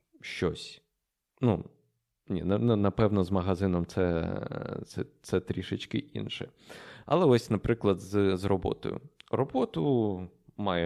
щось. Ну, ні, напевно, з магазином це це, це трішечки інше. Але ось, наприклад, з, з роботою. Роботу має